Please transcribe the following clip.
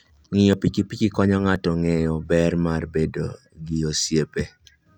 Ng'iyo pikipiki konyo ng'ato ng'eyo ber mar bedo gi osiepe.